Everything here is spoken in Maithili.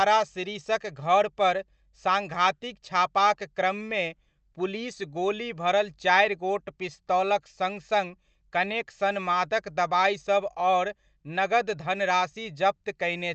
पारासिरिसक घर पर साङ्घातिक छापाक क्रममे पुलिस गोली भरल चारि गोट पिस्तौलक सङ सङ कनेक सन मादक दबाइसभ आओर नकद धनराशि जप्त कयने